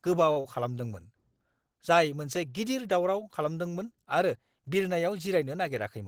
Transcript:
गोबाव खालामदोंमोन, जाय मोनसे गिदिर दावराव खालामदोंमोन आरो बिरनायाव जिरायनो नागेराखैमोन!